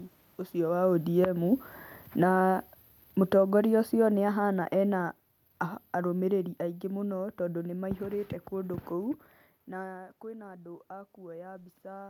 ũcio wa ya ODM. Na mũtongoria ũcio nĩahana e na arũmĩrĩri aingĩ mũno, tondũ nĩmaihũrĩte kũndũ kũu. Na kwĩna andũ a kuoya mbica.